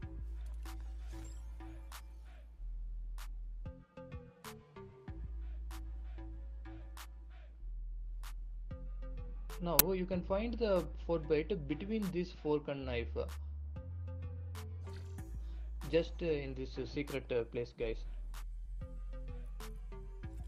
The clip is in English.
Now you can find the 4 bit between this fork and knife. Just uh, in this secret uh, place guys.